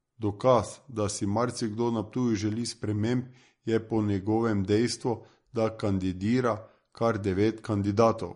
Dokaz, da si marsikdo na Ptuju želi sprememb, je po njegovem dejstvo, da kandidira kar devet kandidatov.